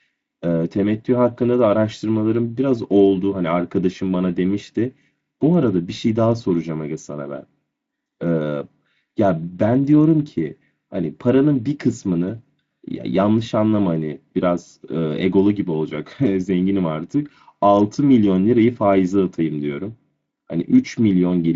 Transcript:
E, temettü hakkında da araştırmalarım biraz oldu. Hani arkadaşım bana demişti. Bu arada bir şey daha soracağım Aga sana ben. Ee, ya ben diyorum ki hani paranın bir kısmını ya yanlış anlama hani biraz e, egolu gibi olacak zenginim artık 6 milyon lirayı faize atayım diyorum. Hani 3 milyon